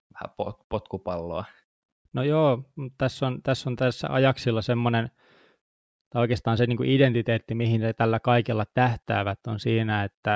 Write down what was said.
vähän potkupalloa No joo, mm, tässä on tässä, on tässä ajaksilla semmoinen, tai oikeastaan se niin kuin identiteetti, mihin ne tällä kaikella tähtäävät, on siinä, että